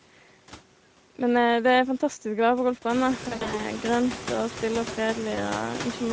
Men det er fantastisk å være på golfbanen, da, for det er grønt og stille og fredelig og ikke